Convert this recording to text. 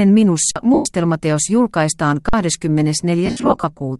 minussa muistelmateos julkaistaan 24. lokakuuta.